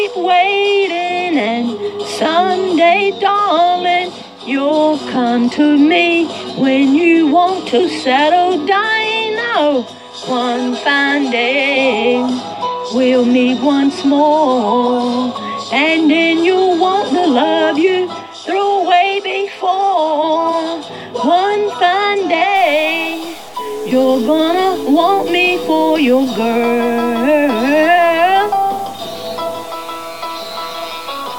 and someday, darling, you'll come to me when you want to settle down. Oh, one fine day, we'll meet once more, and then you'll want to love you threw away before. One fine day, you're gonna want me for your girl.